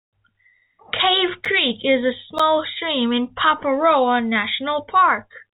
Cave Creek is a small stream in Paparoa National Park.